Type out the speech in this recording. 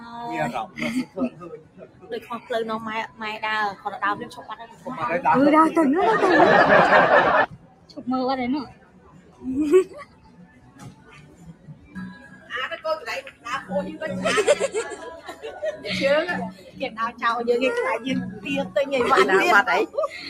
ើដូចខុសផ្លូវនោះម៉ែម៉ែដើរគាត់ដើរខ្ញុំឈប់បាត់ហើយខ្ញុំអត់ដើរគឺដើរទៅនោះទៅឈប់មើលបាត់ហើយនោះអាទៅកន្លែងណាពោះយូរយូរជើងគេដល់ចោលយើងគេខ្លាចយើងទៀនទៅញ៉ៃវត្តវត្តអីក